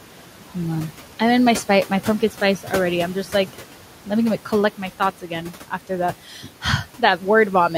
Hold on, I'm in my spice, my pumpkin spice already. I'm just like, let me collect my thoughts again after that that word vomit.